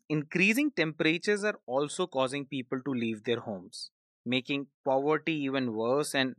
increasing temperatures are also causing people to leave their homes, making poverty even worse and